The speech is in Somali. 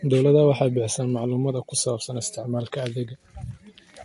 Dawladdu waxay bixisaa macluumaadka ku saabsan isticmaalka adeegyada.